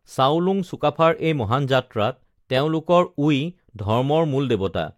চাওলুং চুকাফাৰ এই মহান যাত্ৰাত তেওঁলোকৰ ওই ধৰ্মৰ মূল দেৱতা